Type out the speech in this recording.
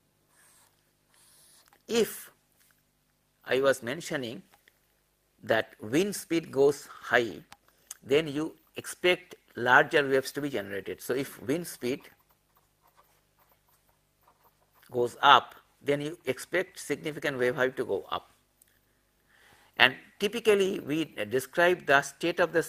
if I was mentioning that wind speed goes high, then you expect larger waves to be generated. So, if wind speed goes up, then you expect significant wave height to go up. And typically we describe the state of the